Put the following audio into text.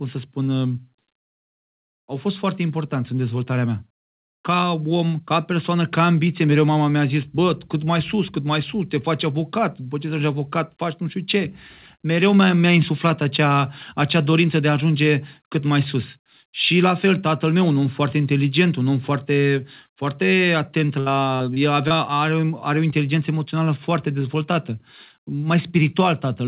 cum să spun, au fost foarte importanți în dezvoltarea mea ca om, ca persoană, ca ambiție. Mereu mama mi-a zis, bă, cât mai sus, cât mai sus, te faci avocat, după ce ajungi avocat, faci nu știu ce. Mereu mi-a, mi insuflat acea, acea dorință de a ajunge cât mai sus. Și la fel, tatăl meu, un om foarte inteligent, un om foarte, foarte atent la... El avea, are, are o inteligență emoțională foarte dezvoltată mai spiritual tatăl